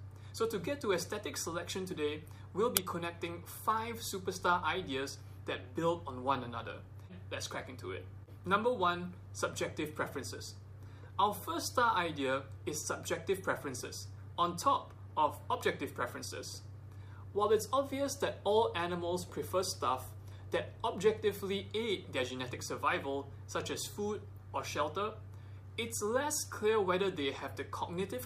So to get to aesthetic selection today, we'll be connecting five superstar ideas that build on one another. Let's crack into it. Number one, subjective preferences. Our first star idea is subjective preferences, on top of objective preferences. While it's obvious that all animals prefer stuff that objectively aid their genetic survival, such as food or shelter, it's less clear whether they have the cognitive